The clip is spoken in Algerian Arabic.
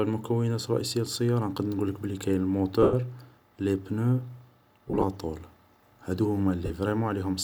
المكونات الرئيسية للسيارة نقد نقولك بلي كاين الموتور لي بنو و لاطول هادو هوما لي فريمو عليهم